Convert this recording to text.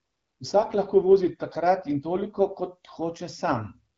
Vsak lahko vozi takrat in toliko, kot hoče sam.